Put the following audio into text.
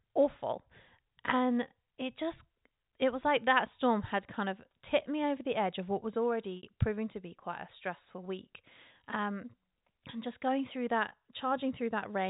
awful. And it just, it was like that storm had kind of tipped me over the edge of what was already proving to be quite a stressful week. Um, and just going through that, charging through that